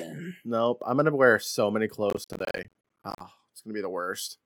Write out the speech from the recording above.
Nope. I'm going to wear so many clothes today. Oh, it's going to be the worst.